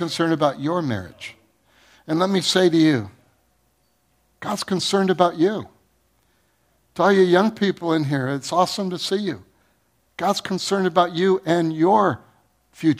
concerned about your marriage. And let me say to you, God's concerned about you. To all you young people in here, it's awesome to see you. God's concerned about you and your future